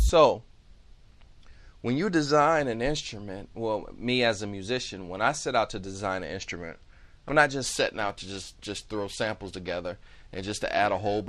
So when you design an instrument, well, me as a musician, when I set out to design an instrument, I'm not just setting out to just just throw samples together and just to add a whole